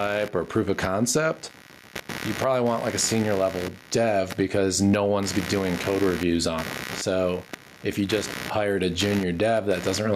or prove a concept, you probably want like a senior level dev because no one's doing code reviews on them. So if you just hired a junior dev that doesn't